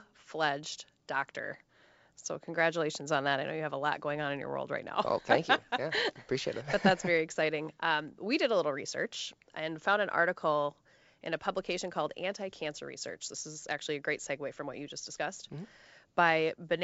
fledged doctor. So congratulations on that. I know you have a lot going on in your world right now. Oh, thank you. Yeah, appreciate it. but that's very exciting. Um, we did a little research and found an article in a publication called Anti-Cancer Research. This is actually a great segue from what you just discussed. Mm-hmm. By Binay